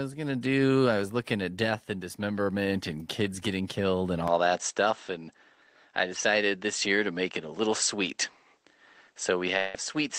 was gonna do I was looking at death and dismemberment and kids getting killed and all that stuff, and I decided this year to make it a little sweet. So we have sweet stuff,